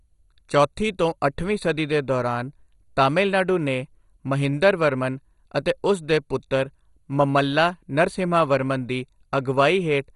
ਚੌਥੀ ਤੋਂ ਅੱਠਵੀਂ ਸਦੀ ਦੇ ਦੌਰਾਨ, ਤਾਮਿਲਨਾਡੂ ਨੇ ਮਹਿੰਦਰਵਰਮਨ ਅਤੇ ਉਸ ਦੇ ਪੁੱਤਰ ਮਮੱਲਾ ਨਰਸਿਮਹਾਵਰਮਨ ਦੀ ਅਗਵਾਈ ਹੇਠ